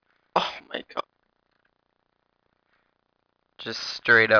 Oh my god. Just straight up